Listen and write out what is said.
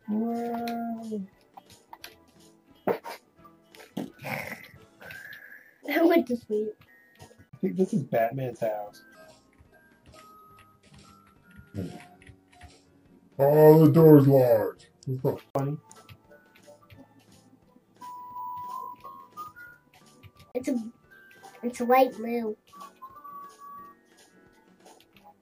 mm-hmm. went to sleep. I think this is Batman's house. Oh, the door's locked. That's not funny. It's a, it's a light blue.